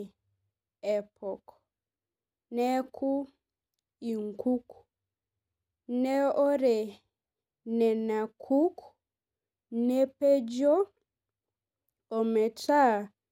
epok neaku inkuk neakubore nona kuk nepejo ometaa